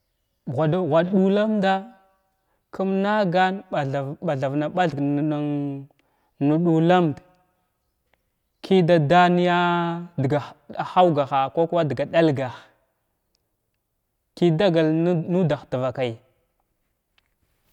ghwad ghwad ɗullamda kum nagan ɓatkvu bathav na ɓath aga naman ɗullamda ki da danya dəgah hawgaha ku kuwa daga dalga ki dagal nuda nudah tvakay.